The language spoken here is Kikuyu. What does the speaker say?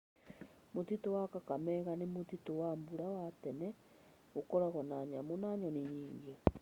Mũtitũ wa Kakamega nĩ mũtitũ wa mbura wa tene, ũkoragwo na nyamũ na nyoni nyingĩ.